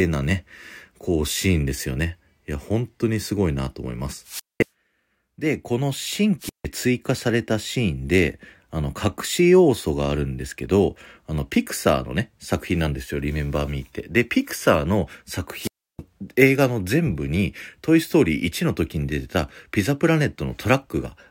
なね、こうシーンですよね。いや、本当にすごいなと思います。で、この新で追加されたシーンで、あの、隠し要素があるんですけど、あの、ピクサーのね、作品なんですよ、リメンバーミーって。で、ピクサーの作の、映画の全部に、トイストーリー1の時に出てた、ピザプラネットのトラックが